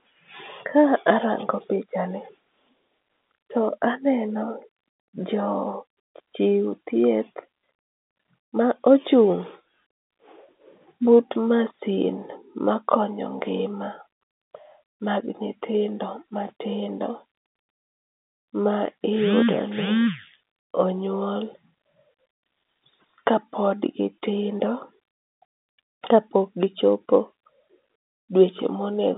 Ka arango pichani to aneno jo chiw thieth ma ochung' but masin makonyo ng'ima mag nyithindo matindo, ma iyudoni onyuol ka pod gitindo ka pok gichopo dweche ma onego